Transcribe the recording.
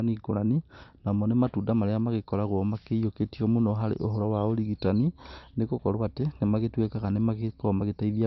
ngũrani, namo nĩ matunda marĩa magĩkoragwo makĩyĩũkĩtio mũno harĩ ũhoro wa ũrigitani, nĩgũkorwo atĩ nĩ magĩtuĩkaga nĩmagĩkoragwo magĩteithia